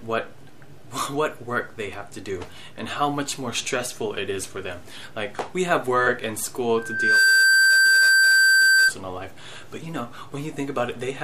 what what work they have to do and how much more stressful it is for them. Like we have work and school to deal with and stuff. We have our families and personal life. But you know, when you think about it, they